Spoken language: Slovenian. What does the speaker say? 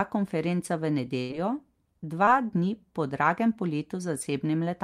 konferenca v nedeljo, dva dni po dragem poletu z zasebnim